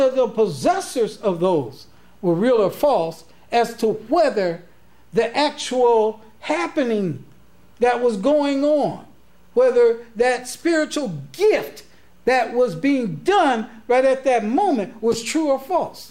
the possessors of those were real or false as to whether the actual happening that was going on, whether that spiritual gift that was being done right at that moment was true or false.